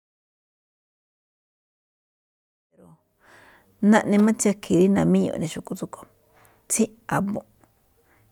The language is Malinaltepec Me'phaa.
guéño ri xkawe̱ꞌ rawúu̱n rí mbiꞌyuu rí xkawe̱ꞌ rawuu̱n, pero naꞌne máꞌ tsiake̱ rí namíñu̱ꞌ eꞌne xu̱kú tsúꞌkhue̱n tsí a̱bo̱ꞌ,